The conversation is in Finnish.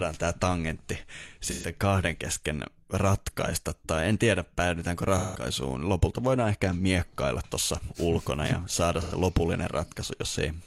tämä tangentti sitten kahden kesken ratkaista, tai en tiedä päädytäänkö ratkaisuun. Lopulta voidaan ehkä miekkailla tuossa ulkona ja saada lopullinen ratkaisu, jos ei